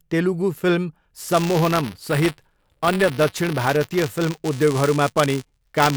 Telugu film सम्मोहनम्सहित अन्य दक्षिण भारतीय फिल्म उद्योगहरूमा पनि काम